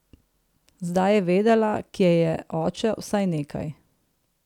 Zdaj je vedela, kje je oče, vsaj nekaj.